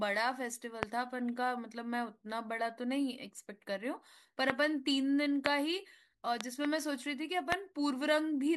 बड़ा फेस्टिवल था अपन का मतलब मैं उतना बड़ा तो नहीं एक्सपेक्ट कर रही हूँ पर अपन तीन दिन का ही अ, जिसमें मैं सोच रही थी कि अपन पूर्व रंग भी